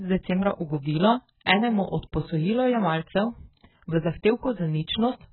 decembra ugodilo enemu od posojilojemalcev v zahtevku za ničnost